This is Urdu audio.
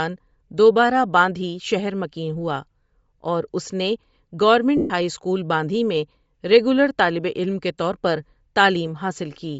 دوبارہ باندھی شہر مکین ہوا اور اس نے گورنمینٹ ھائی اسکول باندھی میں ریگیولر طالب العلم کے طور پر تعلیم حاصل کی ۔